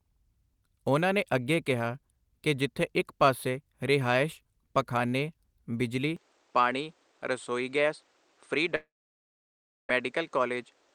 ਉਨ੍ਹਾਂ ਨੇ ਅੱਗੇ ਕਿਹਾ ਕਿ ਜਿੱਥੇ ਇੱਕ ਪਾਸੇ ਰਿਹਾਇਸ਼, ਪਖਾਨੇ, ਬਿਜਲੀ, ਪਾਣੀ, ਰਸੋਈ ਗੈਸ, ਫ੍ਰੀ ਮੈਡੀਕਲ ਕਾਲਜ,